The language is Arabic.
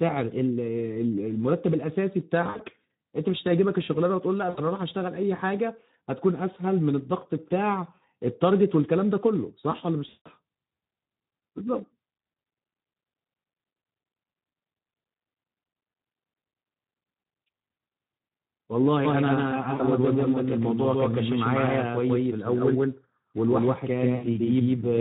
السعر ال- ال- المرتب الاساسي بتاعك انت مش هتعجبك الشغلانه وتقول لا انا اروح اشتغل اي حاجه هتكون اسهل من الضغط بتاع التارجت والكلام ده كله صح ولا مش صح؟ بالظبط. والله انا بقى زي ما اقول لك الموضوع كان ماشي معايا كويس في الاول والواحد كان بيجيب